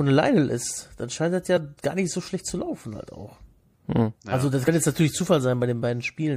alleine lässt, dann scheint das ja gar nicht so schlecht zu laufen halt auch. Hm. Ja. Also das kann jetzt natürlich Zufall sein bei den beiden Spielen,